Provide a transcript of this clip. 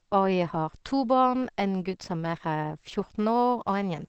Og jeg har to barn, en gutt som er fjorten år og en jente